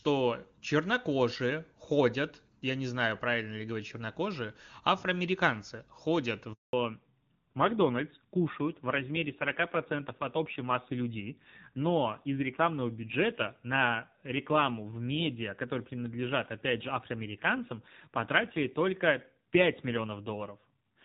что чернокожие ходят, я не знаю, правильно ли говорить чернокожие, афроамериканцы ходят в Макдональдс кушают в размере 40% от общей массы людей, но из рекламного бюджета на рекламу в медиа, которые принадлежат, опять же, афроамериканцам, потратили только 5 миллионов долларов.